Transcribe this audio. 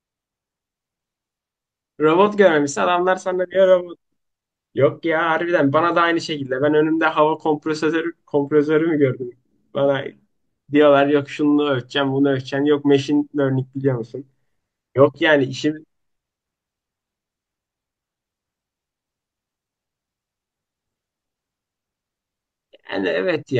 Robot görmemişse adamlar sana diyor robot. Yok ya harbiden bana da aynı şekilde. Ben önümde hava kompresörü, kompresörü mü gördüm? Bana diyorlar yok şunu ölçeceğim bunu ölçeceğim. Yok machine learning biliyor musun? Yok yani işim yani evet